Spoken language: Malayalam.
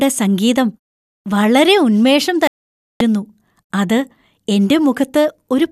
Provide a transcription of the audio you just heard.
സംഗീതം വളരെ ഉന്മേഷം തരുന്നതായിരുന്നു, അത് എന്‍റെ മുഖത്ത് ഒരു